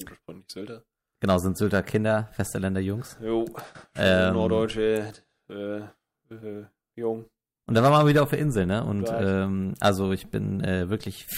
sind ursprünglich Sylter. Genau, sind Sylter Kinder, Festerländer Jungs. Jo, ähm, Norddeutsche äh, äh, Jung. Und da war man wieder auf der Insel, ne? Und ähm, also ich bin äh, wirklich